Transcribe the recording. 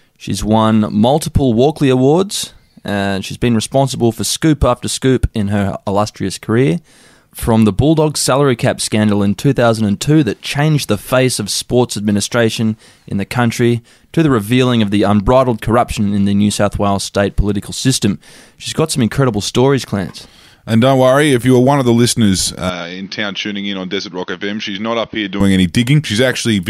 She's won multiple Walkley Awards, and she's been responsible for scoop after scoop in her illustrious career. From the Bulldogs salary cap scandal in 2002 that changed the face of sports administration in the country to the revealing of the unbridled corruption in the New South Wales state political system. She's got some incredible stories, Clance. And don't worry, if you are one of the listeners uh, in town tuning in on Desert Rock FM, she's not up here doing any digging. She's actually